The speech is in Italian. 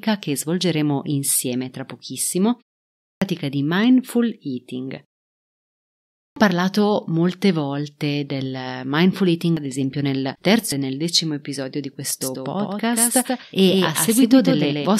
che svolgeremo insieme tra pochissimo, pratica di mindful eating. parlato molte volte del mindful eating, ad esempio nel terzo e nel decimo episodio di questo podcast e a seguito delle